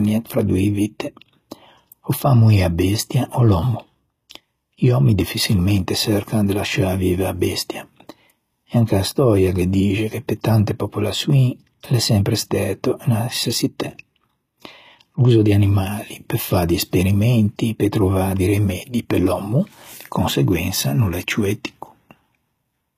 doe vitte. Ò fâ moî a bestia ò l'ommo. I òmmi diffiçilmente çercan de lasciâ vive a bestia e anche a stöia a ghe dixe che pe tante popolaçioin l'é sempre stæto unna neçessitæ. L'uso di animali pe fâ di esperimenti e pe trovâ di rimeddi pe l'òmmo de conseguensa no l'é ciù etico.